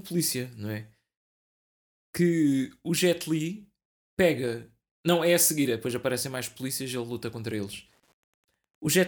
polícia, não é? Que o Jet Li pega. Não, é a seguir, é, depois aparecem mais polícias e ele luta contra eles. O Jet